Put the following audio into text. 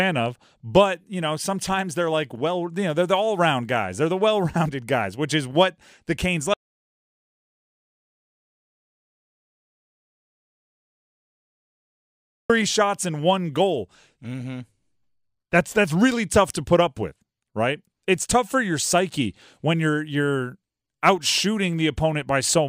fan of, but you know, sometimes they're like well, you know, they're the all-round guys. They're the well-rounded guys, which is what the Canes like shots and one goal. hmm That's that's really tough to put up with right? It's tough for your psyche when you're you're out shooting the opponent by so